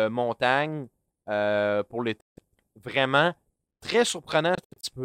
de montagne pour l'été, vraiment Très surprenant, ce petit,